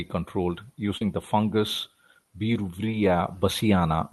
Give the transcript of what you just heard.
controlled using the fungus "Beauveria bassiana",